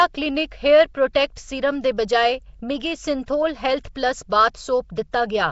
Clinic hair protect serum दे बजाए, मिगी Cinthol health plus bath soap दित्ता गेआ।